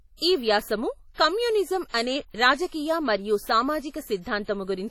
ఈ వ్యాసము కమ్యూనిజం అనే రాజకీయ మరియు సామాజిక సిద్ధాంతము గురించి